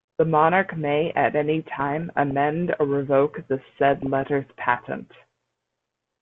The monarch may at any time amend or revoke the said letters patent.